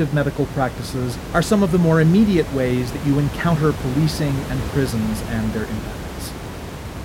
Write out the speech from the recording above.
medical practices, are some of the more immediate ways that you encounter policing and prisons and their impacts?